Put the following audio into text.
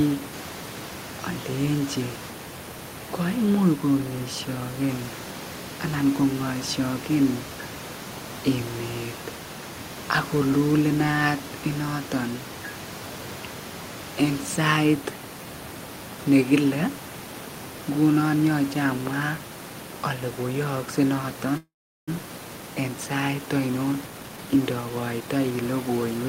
biik olenchi koimuch kongisyogen anan kongosyogen emet ak koluul inaat inoton en sait negile ngunon yoche amwaa ole koyookse noton en sait ainon ndogoitoi logoiweek